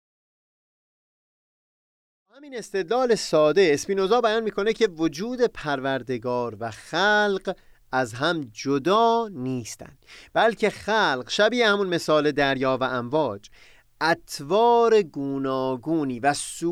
نخواهد بود با همین استدلال ساده اسپینوزا بیان میکنه که وجود پروردگار و خلق از هم جدا نیستند بلکه خلق شبیه همون مثال دریا و امواج اتوار گوناگونی و